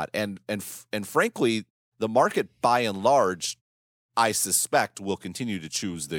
And and and frankly, the market by and large, I suspect, will continue to choose the,